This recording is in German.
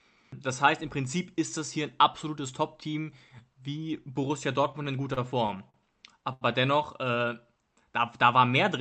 Das heißt, im Prinzip ist das hier ein absolutes Top-Team wie Borussia Dortmund in guter Form. Aber dennoch, äh, da, da war mehr drin,